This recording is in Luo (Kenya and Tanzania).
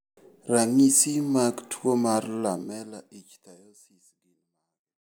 Ranyisi mag tuwo mar lamellar ichthyosis gin mage?